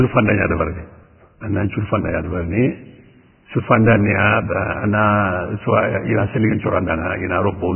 nthioulfanda gna débérini, ana nthioulfanda gna débérini, soulfanda ni ya béin ana souwa ina sélinŋé nthiora danŋa, ina ro bolou